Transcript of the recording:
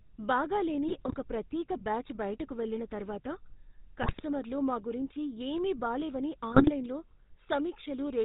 బాగాలేని ఒక ప్రత్యేక బ్యాచ్ బయటకు వెళ్లిన తర్వాత, కస్టమర్లు మా గురించి ఏమీ బాలేవని ఆన్లైన్లో సమీక్షలు,